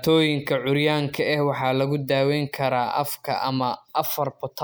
Dhibaatooyinka curyaanka ah waxaa lagu daweyn karaa afka ama IV